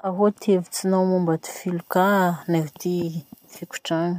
Ahoa ty hevitsinao momba ty filoka naho ty fikotrana?